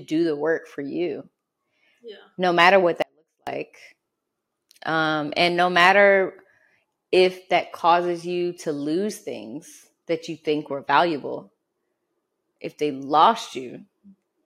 do the work for you yeah. no matter what like um, and no matter if that causes you to lose things that you think were valuable if they lost you